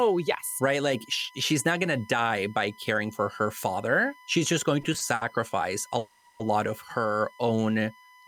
Oh, yes. Right? Like sh- she's not going to die by caring for her father. She's just going to sacrifice a lot of her own